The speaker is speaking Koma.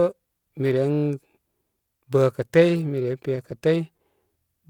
mi ren bə kə təy-mi ren pekə təy